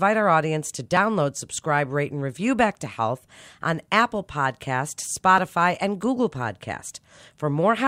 our audience to download, subscribe, rate, and review Back to Health on Apple Podcast, Spotify, and Google Podcast. For more